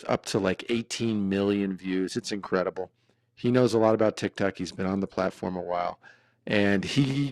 up to like 18 million views. It's incredible. He knows a lot about TikTok. He's been on the platform a while. And he